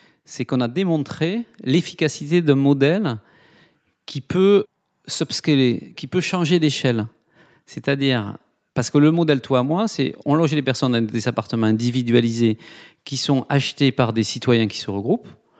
c'est qu'on a démontré l'efficacité d'un modèle qui peut subscaler, qui peut changer d'échelle. C'est-à-dire, parce que le modèle toi à moi, c'est on loge les personnes dans des appartements individualisés qui sont achetés par des citoyens qui se regroupent.